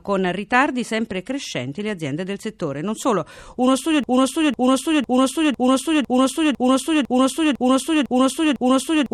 con ritardi sempre crescenti le aziende del settore. Non solo, uno studio di